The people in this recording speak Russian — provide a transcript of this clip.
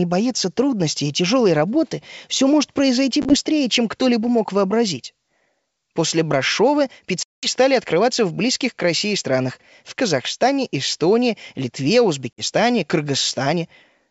бояться трудностей и тяжелой работы, все может произойти быстрее, чем кто-либо мог вообразить. После Брашова пиццерии стали открываться в близких к России странах — в Казахстане, Эстонии, Литве, Узбекистане, Кыргызстане.